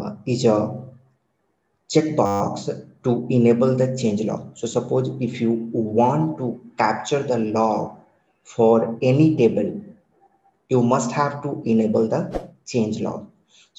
is a checkbox to enable the change log. So suppose if you want to capture the log for any table, you must have to enable the change log.